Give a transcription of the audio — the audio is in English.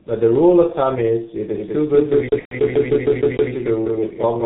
but the rule of thumb is if it's too good to be true it probably